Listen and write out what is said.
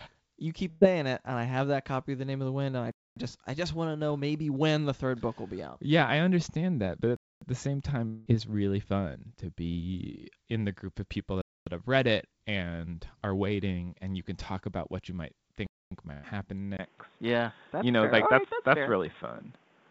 you keep saying it, and I have that copy of The Name of the Wind, and I just, I just want to know maybe when the third book will be out. Yeah, I understand that, but at the same time, is really fun to be in the group of people that have read it and are waiting, and you can talk about what you might think might happen next. Yeah, that's you know, fair. like that's right, that's, that's really fun. Um,